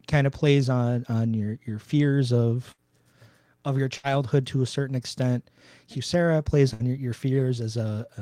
kind of plays on on your your fears of of your childhood to a certain extent. Huesera plays on your, your fears as a